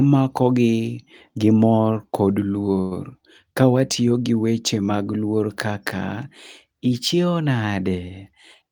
wamakogi gi mor kod luor ka watiyo gi weche mag luor kaka, ichiew nade,